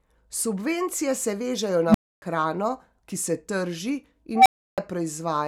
Subvencije se vežejo prehrano, ki se trži, le proizvaja.